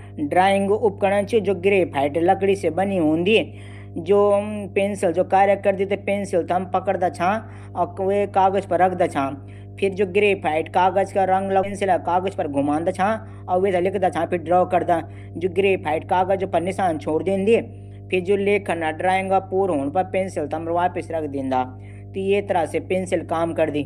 ड्राइंग उपकरण चा जू गेर्फाइट लकडी से बणी हूंदी। जू पेंसिल वीथे हम पकडदा छा फिर कागज पर रखदा छां फिर कागज पर गेर्फाइट रंग पेंसिल कागज पर घुमांदा छा। वे थे लिखदा छा फिर ड्रो करदा। जू गेर्फाइट कागज पर अपड कलर छोडी दिंदी। फिर काम। हूंणू पर हम वापिस रख दिंदा